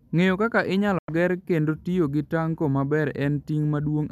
Ng'eyo kaka inyalo ger kendo tiyo gi tanko maber en ting' maduong'